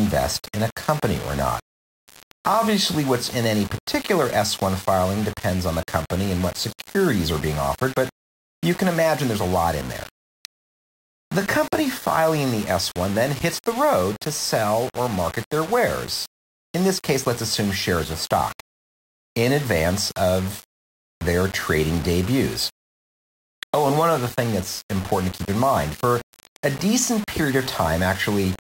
invest in a company or not. Obviously, what's in any particular S 1 filing depends on the company and what securities are being offered, but you can imagine there's a lot in there. The company filing the S1 then hits the road to sell or market their wares. In this case, let's assume shares of stock in advance of their trading debuts. Oh, and one other thing that's important to keep in mind for a decent period of time, actually